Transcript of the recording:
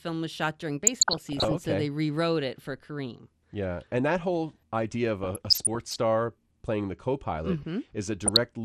film was shot during baseball season, oh, okay. so they rewrote it for Kareem. Yeah, and that whole idea of a, a sports star playing the co-pilot mm-hmm. is a direct